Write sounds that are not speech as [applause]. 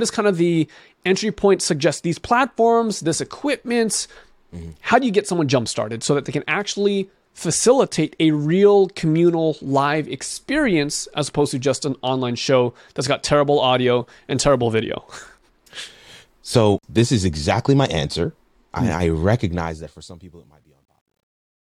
is kind of the entry point? Suggest these platforms, this equipment Mm-hmm. How do you get someone jump started so that they can actually facilitate a real communal live experience as opposed to just an online show that's got terrible audio and terrible video? [laughs] so, this is exactly my answer. I, hmm. I recognize that for some people it might be unpopular.